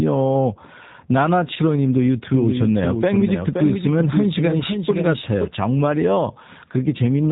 나나치로님도 유튜브 오셨네요. 백뮤직 듣고 있으면 1시간이 10분 같아요. 정말이요? 그렇게